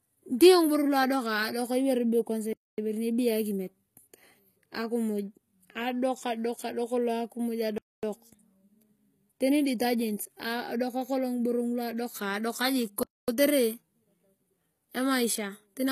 Heyong ngibo luadok. adok ibore be akirnet. akimiy adok. adok kolong akimiy. Adok kolong ngiboro ngulu kotere emaisha tani